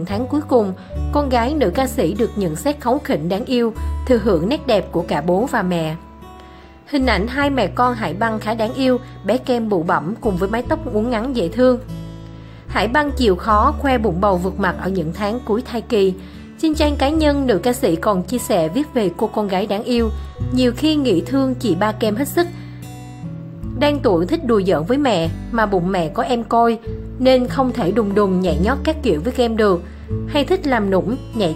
tháng cuối cùng. Con gái nữ ca sĩ được nhận xét khấu khỉnh đáng yêu, thừa hưởng nét đẹp của cả bố và mẹ. Hình ảnh hai mẹ con Hải Băng khá đáng yêu, bé kem bụ bẩm cùng với mái tóc uốn ngắn dễ thương. Hải Băng chịu khó khoe bụng bầu vượt mặt ở những tháng cuối thai kỳ. Trên trang cá nhân, nữ ca sĩ còn chia sẻ viết về cô con gái đáng yêu. Nhiều khi nghĩ thương chị ba kem hết sức. Đang tuổi thích đùa giỡn với mẹ, mà bụng mẹ có em coi nên không thể đùng đùng nhảy nhót các kiểu với game được hay thích làm nũng nhảy